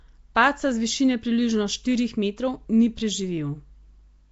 Padca z višine približno štirih metrov ni preživel.